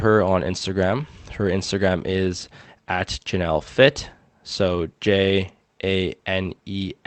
her on Instagram, her Instagram is at Janelle Fit. So J A N E